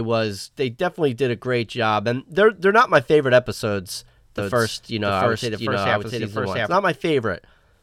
was they definitely did a great job, and they're they're not my favorite episodes. The first, you know, I would say the first half of season one. It's not my favorite,